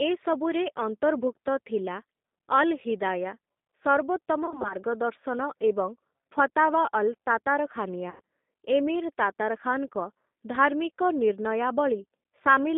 ଏସବୁରେ ଅନ୍ତର୍ଭୁକ୍ତ ଥିଲା ଅଲ୍‌ ହିଦାୟା, ସର୍ବୋତ୍ତମ ମାର୍ଗଦର୍ଶନ ଏବଂ ଫତାୱା ଅଲ୍‌ ତାତାରଖାନିଆ, ଏମିର୍ ତାତାରଖାନ୍‌ଙ୍କ ଧାର୍ମିକ ନିର୍ଣ୍ଣୟାବଳୀ ସାମିଲ